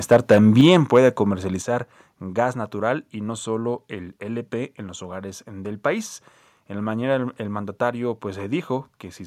Bienestar también puede comercializar gas natural y no solo el LP en los hogares del país. En la mañana el, mandatario pues eh, dijo que si